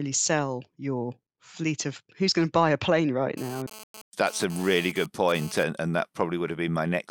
really sell your fleet of who's going to buy a plane right now. That's a really good point, and, and that probably would have been my next